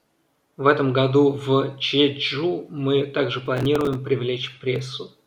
В этом году в Чжечжу мы также планируем привлечь прессу.